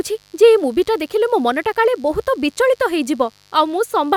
ଯେ ଏ ମୁଭିଟା ଦେଖିଲେ ମୋ' ମନଟା କାଳେ ବହୁତ ବିଚଳିତ ହେଇଯିବ, ଆଉ ମୁଁ ସମ୍ଭାଳି